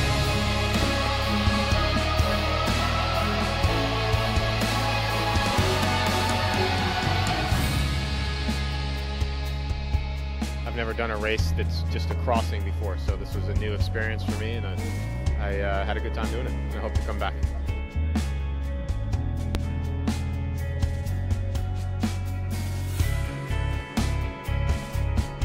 never done a race that's just a crossing before, so this was a new experience for me, and I, I uh, had a good time doing it, and I hope to come back.